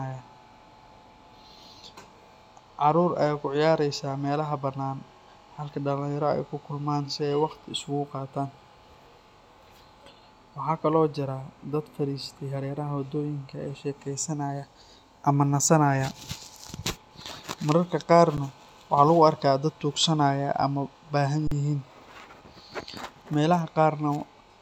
Carruur ayaa ku ciyaaraysa meelaha bannaan halka dhalinyaro ay ku kulmayaan si ay waqti isugu qaataan. Waxaa kale oo jira dad fariistay hareeraha waddooyinka oo sheekeysanaya ama nasanaya. Mararka qaarna waxaa lagu arkaa dad tuugsanaya ama baahanyihiin. Meelaha qaarna